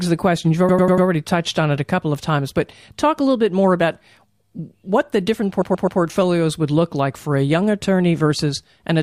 the question you've already touched on it a couple of times, but talk a little bit more about what the different portfolios would look like for a young attorney versus an